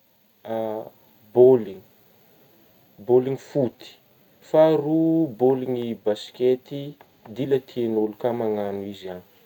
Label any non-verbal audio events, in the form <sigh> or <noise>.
<hesitation> baoly ,baoligny foty faharoa baoligny baskety <unintelligible> tiagny olo ko managno izy agny.